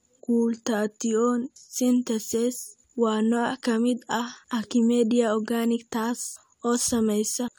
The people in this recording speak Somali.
Glutathione synthetase waa nooc ka mid ah acidemia organic taas oo saamaysa